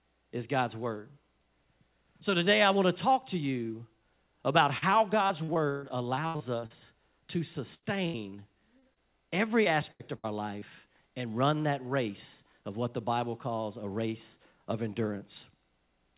is God's Word. So today I want to talk to you about how God's Word allows us to sustain every aspect of our life and run that race of what the Bible calls a race of endurance.